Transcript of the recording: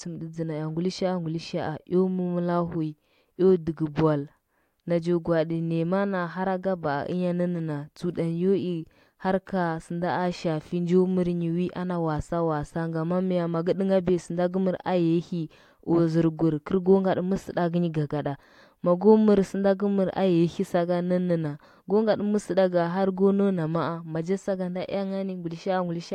tsɚmɗɚdza na ea ngulishao ngulishao eo mɚmɚla hwi, eo dɚgɚ ball najo gwaɗi naya ma naa har ko baaka ɚnya nɚnnɚna tsuɗanyi yo i harka sɚnde a shafi njo mɚrnyi ana wasa wasa nga ngama mya maga ɗɚnghaɗi sɚnda gɚ mɚr a yahi o zɚrkur gɚr go ngaɗɚ mɚsɚɗɚgɚnɚ gogaɗɚ. Mago mɚr sɚna ga mɚr a yahi gaga nɚnna go ngadɚ mɚsɚɗaga har go nau na a maja sakanda gani ngulishaa ngulishaa